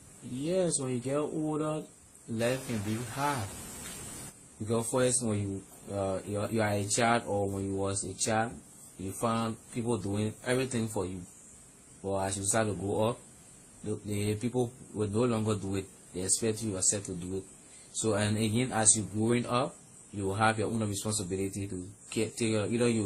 Yes when you get older life can be hard because first when you you are a child or when you was a child you will find people doing everything for you but as you start to go up people will no longer do it they expect you yourself to do it so and again as you growing up you will have your owner responsibility to care take your either you